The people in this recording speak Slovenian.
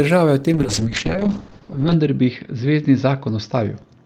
države o tem razmišljajo, vendar bi jih zvezni zakon ustavil.